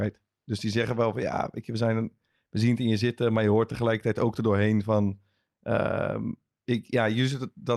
Dus die zeggen wel van, ja, weet je, we, zijn we zien het in je zitten, maar je hoort tegelijkertijd ook er doorheen van... Ehm, ik, ja, je zult dat